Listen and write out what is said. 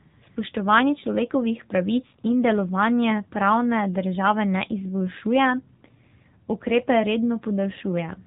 spoštovanje človekovih pravic in delovanje pravne države ne izboljšuje, ukrepe redno podaljšuje.